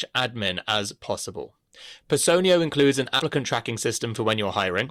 admin as possible. Personio includes an applicant tracking system for when you're hiring,